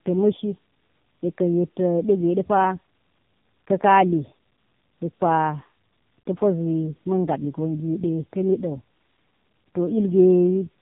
ta̱ ma̱shi, yekkan yek ɗe gwe yek pa ta̱ po zi ma̱n gabi gongi de ta ni dan to ilgwe